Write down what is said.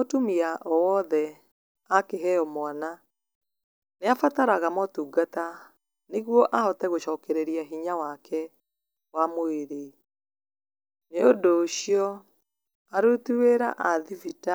mũtumia o wothe akĩheyo mwana nĩ abataraga motungata nĩguo ahote gũcokereria hinya wake wa mwĩrĩ, nĩ ũndũ ũcio aruti wĩra a thibitarĩ